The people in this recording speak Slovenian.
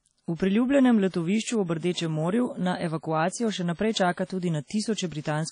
V priljubljenem letovišču ob Rdečem morju na evakuacijo še naprej čaka tudi na tisoče britanskih